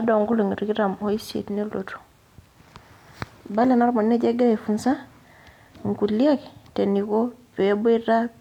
onkolong'i tikitam oisiet nelotu. Ibala ena tomononi ajo egira ai funza, inkuliek, eniko peboita